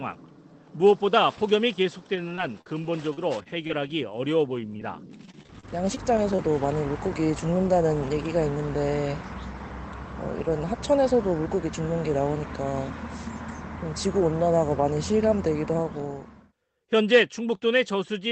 상황. 무엇보다 폭염이 계속되는 한 근본적으로 해결하기 어려워 보입니다. 양식장에서도 많이 물고기 죽는다는 얘기가 있는데 어, 이런 하천에서도 물고기 죽는 게 나오니까 좀 지구 온난화가 많이 실감되기도 하고. 현재 충북도 내 저수지